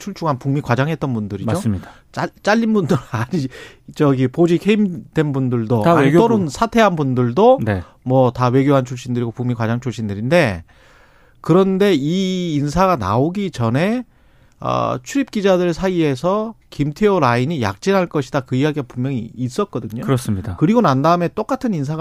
출중한 북미 과장했던 분들이죠. 맞습니다. 짤, 잘린 분들 아니 저기 보직 해임된 분들도 다 외교 또는 사퇴한 분들도 네. 뭐다 외교관 출신들이고 북미 과장 출신들인데 그런데 이 인사가 나오기 전에 어, 출입 기자들 사이에서 김태호 라인이 약진할 것이다 그 이야기가 분명히 있었거든요. 그렇습니다. 그리고 난 다음에 똑같은 인사가